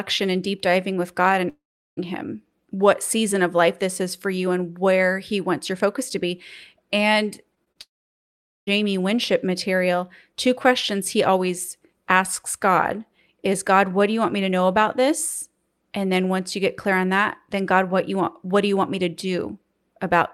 and deep diving with God and Him what season of life this is for you and where He wants your focus to be. And to Jamie Winship material, two questions he always asks God is God, what do you want me to know about this? And then once you get clear on that, then God, what you want what do you want me to do about